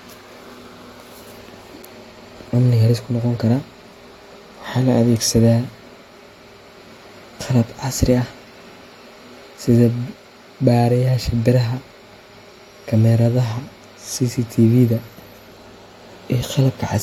Waxaa la adeegsadaa qalab casri ah sida baarayaasha biraha, kamaradaha CCTVda, iyo qalabka